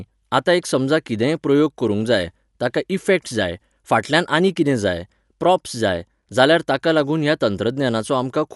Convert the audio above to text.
आतां एक समजा कितेंय प्रयोग करूंक जाय, ताका इफॅक्ट्स जाय, फाटल्यान आनी कितें जाय, प्रॉप्स जाय, जाल्यार ताका लागून ह्या तंत्रज्ञानाचो आमकां